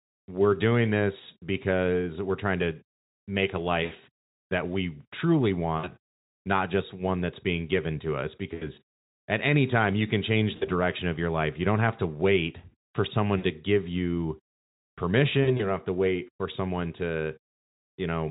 we're doing this because we're trying to make a life that we truly want, not just one that's being given to us. Because at any time, you can change direction of your life. You don't have to wait for someone to give you permission. You don't have to wait for someone to, you know,